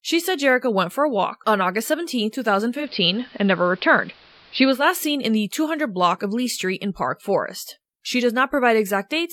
She said Jerrica went for a walk on August 17, 2015, and never returned. She was last seen in the 200 block of Lee Street in Park Forest. She does not provide exact dates,